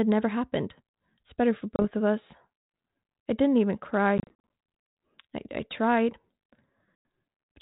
it never happened. It's better for both of us. I didn't even cry. I, I tried, but